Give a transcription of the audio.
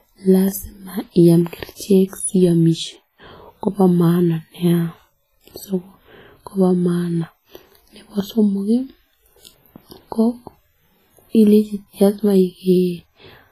lasima Iam kerichek siomishe Kobo maana nia so Kobo maana nebo somok kii ko ilenji lasima kee